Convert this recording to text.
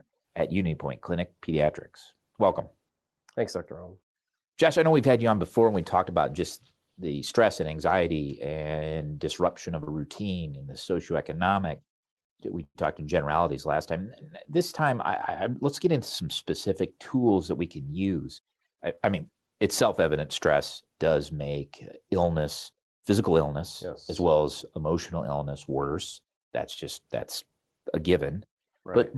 at UnityPoint Clinic Pediatrics. Welcome. Thanks, Dr. Owen. Josh, I know we've had you on before and we talked about just the stress and anxiety and disruption of a routine and the socioeconomic. We talked in generalities last time. This time, I, I, let's get into some specific tools that we can use. I, I mean, it's self evident stress does make illness, physical illness, yes. as well as emotional illness worse. That's just, that's a given. Right. But,